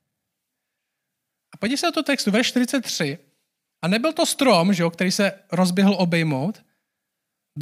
A podívej se do toho textu, ve 43. A nebyl to strom, že jo, který se rozběhl obejmout,